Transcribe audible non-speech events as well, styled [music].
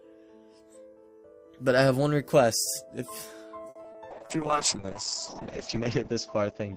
But I have one request. If if you're watching this, if you [laughs] made it this far, thank